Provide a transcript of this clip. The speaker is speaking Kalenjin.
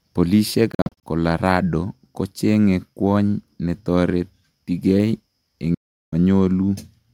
Polosiek ab Colorado kochenge kwony natoretigei en yemonyoluu.